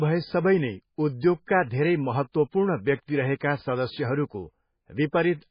सबै नै उद्योगका धेरै महत्त्वपूर्ण व्यक्ति रहेका सदस्यहरूको विपरित